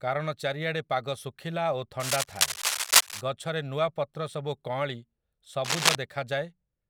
କାରଣ ଚାରିଆଡ଼େ ପାଗ ଶୁଖିଲା ଓ ଥଣ୍ଡା ଥାଏ, ଗଛରେ ନୂଆ ପତ୍ରସବୁ କଁଅଳି ସବୁଜ ଦେଖାଯାଏ